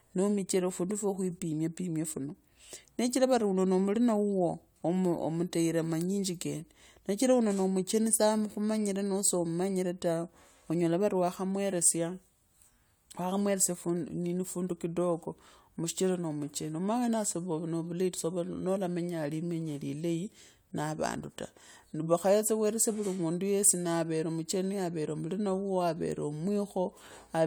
Noo omuchere fundi fwo khwipimia pimia funo nee ichira vari uno noo mulina wuo omu omuteira manyinji kene nee sichira uno noo omucheni saa khumanyire no soo mmanyare tawe onyola vari wakhamweresya nini fundu kidogo sichira noo mucheni omanye wenao siiva noovulai ta, soova nolamenyaa limenya lilai na vandu ta. Vukhae weresye tsa vuli mundu yesi navere mucheni, avere mulina wuuo, avere mwikho wuuo,